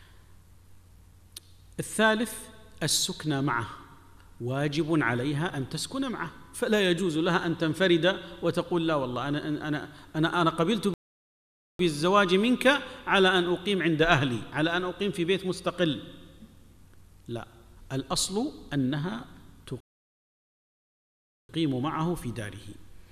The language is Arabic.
الثالث السكنى معه واجب عليها أن تسكن معه فلا يجوز لها أن تنفرد وتقول لا والله أنا أنا أنا أنا قبلت بالزواج منك على أن أقيم عند أهلي، على أن أقيم في بيت مستقل. لا، الأصل أنها تقيم معه في داره.